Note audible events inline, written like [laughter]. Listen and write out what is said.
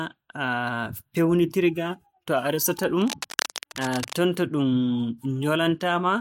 peewnitirga [noise] to a resata-ɗum ton to ɗum nyolantaama,